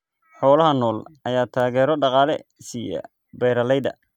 Xoolaha nool ayaa taageero dhaqaale siiya beeralayda.